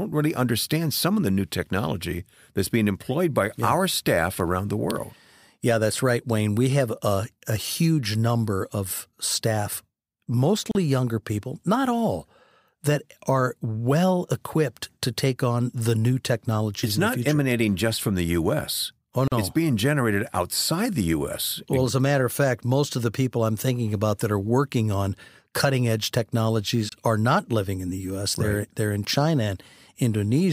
don't really understand some of the new technology that's being employed by yeah. our staff around the world. Yeah, that's right, Wayne. We have a, a huge number of staff, mostly younger people, not all, that are well equipped to take on the new technologies. It's not emanating just from the U.S. Oh, no. It's being generated outside the U.S. Well, as a matter of fact, most of the people I'm thinking about that are working on cutting edge technologies are not living in the U.S. They're, right. they're in China and Indonesia